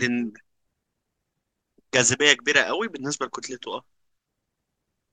لأن جاذبيه كبيره قوي بالنسبه لكتلته